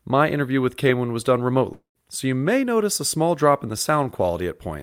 my interview with Kaywin was done remotely, so you may notice a small drop in the sound quality at points.